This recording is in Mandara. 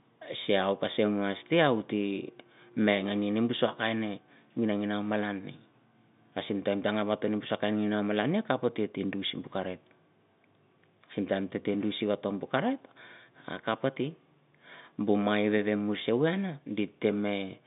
seh haa eh gasleh yoh yehihi buh suh neh. balanch ahsim taim taim hate wagh toh sah kain malaneh kapha te. Dus buh cah reh. sim taim teh teh sim buh karrai. ha kapah teh bu mai werrh seh cooi handiteh